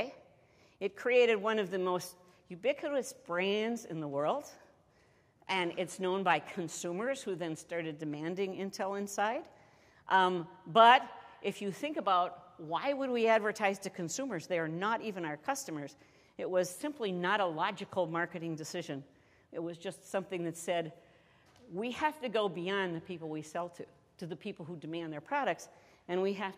It created one of the most ubiquitous brands in the world, and it's known by consumers who then started demanding Intel Inside. Um, but if you think about why would we advertise to consumers? They are not even our customers. It was simply not a logical marketing decision. It was just something that said, we have to go beyond the people we sell to, to the people who demand their products, and we have